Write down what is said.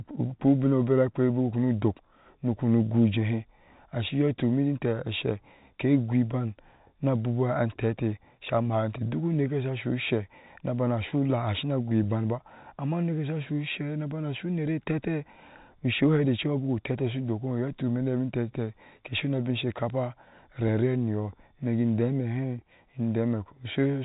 ukpaya ubineyɔɔ su bera kpe nu kpenu guyi jehɛ ashiyɔɔ tuk miteh she ke gohɛ ben na bubuwa ateteh sa mawuh te unikeyi asu she na sule asuna goh ben ba amma unike yi asu she na su niyir teteh ushe ohɛ da cewa buke teteh su dokoyɔɔ iyɔɔ tuk imɛ hɛ miteh she suna abi sai kapa naranuyɔɔ mɛ ge dami com sai